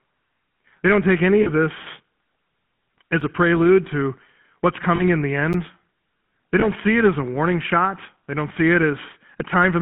They don't take any this as a prelude to what's coming in the end. They don't see it as a warning shot. They don't see it as a time for